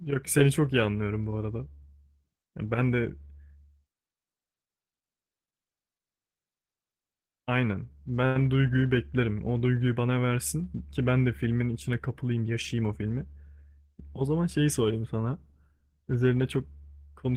Yok seni çok iyi anlıyorum bu arada. Ya Ben de aynen. Ben duyguyu beklerim. O duyguyu bana versin ki ben de filmin içine kapılayım, yaşayayım o filmi. O zaman şeyi sorayım sana. Üzerine çok